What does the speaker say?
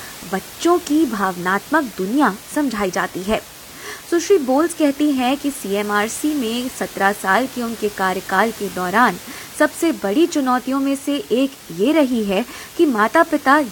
बच्चों की भावनात्मक दुनिया समझाई जाती है सुश्री बोल्स कहती हैं कि सीएमआरसी में 17 साल के उनके कार्यकाल के दौरान सबसे बड़ी चुनौतियों में से एक ये रही है कि माता पिता